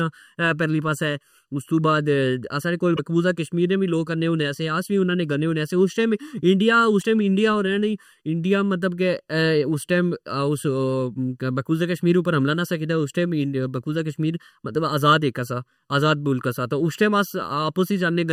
آ اے پرلی پاسہ ۔استو بعد ساڑے کول مکبوذا کشمیر نے وی لوک آنے ہونے سے آس وی گنے ہونے سیاں اس ٹئم انڈیا او رہنے ای اس ٹئم مکبوذا کشمیراپر حملہ نئی سا کیتا اس ٹئم مکبوزا کشمیر آزراد سا آزاد ملک سا اس ٹئم آپس وچ آنےگنے